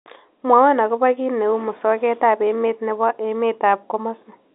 Mwawon ago po kiit ne uu musogetap emet ne po emetap komosi